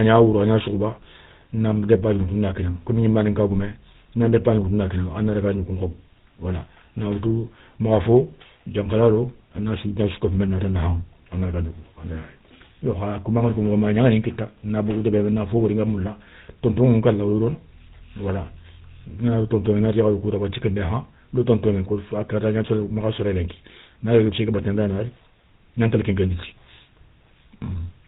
gna wouro, a gna soukhouba nan dépassi ŋoutou na kinaŋa. komi gnimanin ka goumé na ndépassi ŋoutou na kinaŋa a na daga a gnokou nkhobo wala na woutou makhafo, diankhalalo a na sou nasou kafoumé natanda haŋou a na daga gnokou nkhobou, yo kha koma angada ko mokho nbé aya gnaŋani nkita na bogou débéŋa na fo wori nga moula, tontoŋou ŋa kala woy rono wala ngana ro tontoŋé nati yakharou nda wathia kendé han lo tontoŋé katiyaguéni makha soré lenki, na daga do tiyé ké baté ndana ri, gnan télé kenké liti.